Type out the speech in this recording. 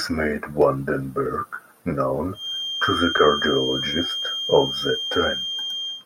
made Van den Berg known to the cardiologists of that time.